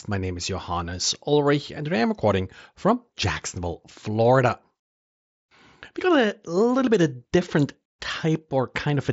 My name is Johannes Ullrich, and today I'm recording from Jacksonville, Florida. We got a little bit of different type or kind of